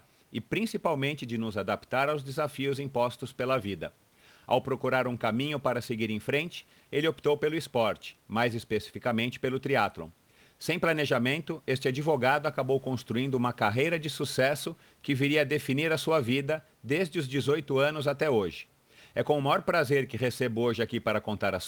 e principalmente de nos adaptar aos desafios impostos pela vida. Ao procurar um caminho para seguir em frente, ele optou pelo esporte, mais especificamente pelo triatlon. Sem planejamento, este advogado acabou construindo uma carreira de sucesso que viria a definir a sua vida desde os 18 anos até hoje. É com o maior prazer que recebo hoje aqui para contar a